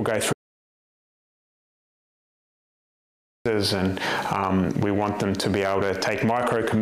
go through quizzes, and um, we want them to be able to take micro